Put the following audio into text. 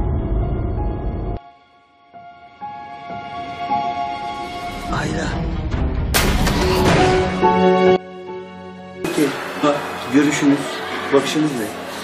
Ayla. Peki, görüşünüz, bakışınız ne?